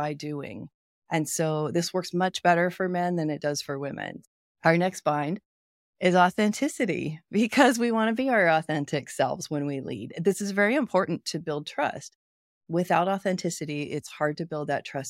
by doing. And so this works much better for men than it does for women. Our next bind is authenticity because we want to be our authentic selves when we lead. This is very important to build trust. Without authenticity, it's hard to build that trust